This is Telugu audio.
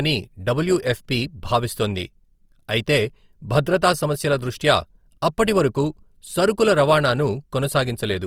డబ్ల్యూఎఫ్పి భావిస్తోంది, అయితే భద్రతా సమస్యల దృష్ట్యా అప్పటి వరకు సరుకుల రవాణాను కొనసాగించలేదు.